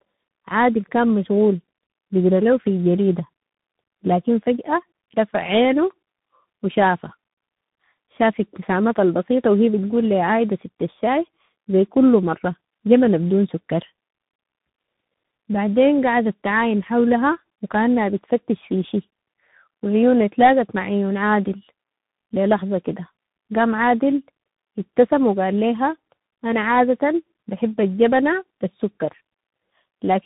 عادل كان مشغول بقرأ ليهو في جريدة، لكن فجأة رفع عينو وشافها شاف ابتساماتها البسيطة وهي بتقول لي عايدة ست الشاي زي كل مرة جبنة بدون سكر، بعدين قعدت تعاين حولها وكانها بتفتش في شي وعيونا اتلاقت مع عيون عادل للحظة كده، قام عادل ابتسم وقال ليها انا عادة بحب الجبنة بالسكر لكن